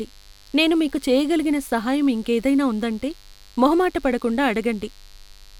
నేను మీకు చేయగలిగిన సహాయం ఇంకేదైనా ఉందంటే, మొహమాటపడకుండా అడగండి.